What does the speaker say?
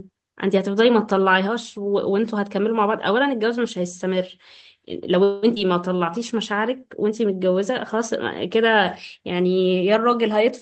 انت هتفضلي ما تطلعيهاش و... وانتوا هتكملوا مع بعض اولا الجواز مش هيستمر لو انت ما طلعتيش مشاعرك وانت متجوزه خلاص كده يعني يا الراجل